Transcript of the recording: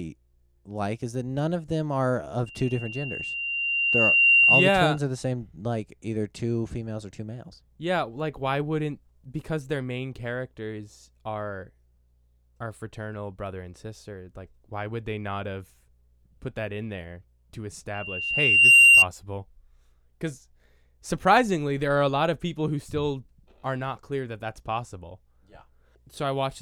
like is that none of them are of two different genders. They're all yeah. the twins are the same, like either two females or two males. Yeah, like why wouldn't because their main characters are are fraternal brother and sister, like why would they not have put that in there to establish, hey, this is possible? Cuz surprisingly, there are a lot of people who still are not clear that that's possible. Yeah. So I watched